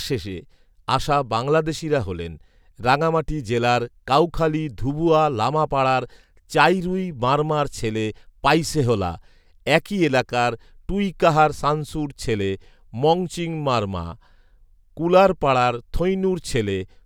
শেষে আসা বাংলাদেশিরা হলেন, রাঙামাটি জেলার কাউখালী ধুবুয়া লামাপাড়ার চাইরুই মারমার ছেলে পাইসেহলা, একই এলাকার টুইকাহার সানসুর ছেলে মংচিং মারমা, কুলারপাড়ার থৈইনুর ছেলে